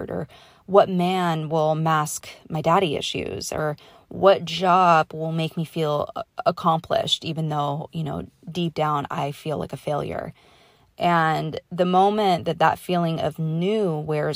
or what man will mask my daddy issues or what job will make me feel uh, accomplished even though you know deep down i feel like a failure and the moment that that feeling of new wears